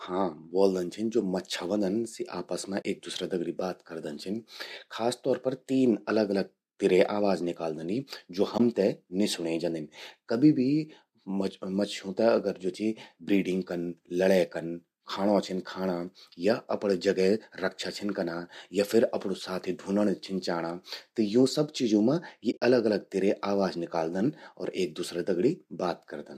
हां...ब्वोलदन छिन ज्वो मच्छा व्हंदन सि आपस मां एक दूसरा दगड़ि बात करदन छिन। खासतौर पर तीन अलग अलग तिरे आवाज निकदिन यि, ज्वो हमते निं सुण्यें जंदिन। कभि भी मछ्यूं ते अगर ज्वो चि ब्रीडिंग कन, लड़ै कन, खाणों छिन खाणा या अपणा जगै रक्षा छिन कना, या फिर अपणूं साथी ढूंढण छिन चाणा। त यूं सब चीजों मां यि अलग अलग तिरे आवाज निकालदन और एक दूसरा दगड़ि बात करदन।